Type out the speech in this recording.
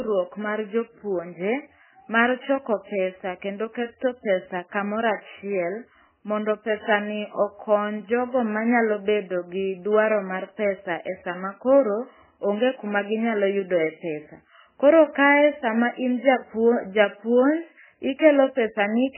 riwruok mar jopuonje, mar choko pesa kendo keto pesa kamoro achiel mondo pesani okony jogo manyalo bedo gi dwaro mar pesa e sama koro onge kuma ginyalo yude pesa. Koro kae sama in japuonj, ikelo pesani